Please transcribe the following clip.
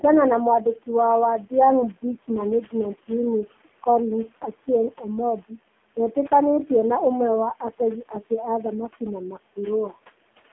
na mwandiki wa Wadiang 'a Beach Management ũnit Collins Ochieng ', Omondi ndetĩkanirie na ũmwe wa ategi acio a thamaki na makĩrũa.